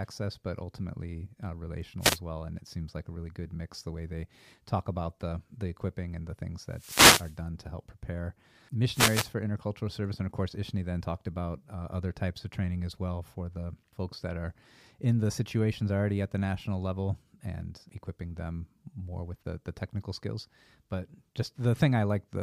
access but ultimately uh, relational as well and it seems like a really good mix the way they talk about the the equipping and the things that are done to help prepare missionaries for intercultural service. And of course, Ishni then talked about uh, other types of training as well for the folks that are in the situations already at the national level and equipping them more with the, the technical skills. But just the thing I like the,